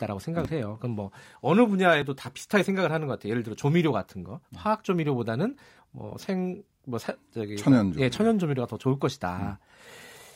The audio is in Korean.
생각을 네. 해요. 그럼 뭐 어느 분야에도 다 비슷하게 생각을 하는 것 같아요. 예를 들어 조미료 같은 거, 네. 화학 조미료보다는 뭐 생뭐 사, 저기 천연 뭐, 예, 조미료. 예, 천연 조미료가 더 좋을 것이다. 네.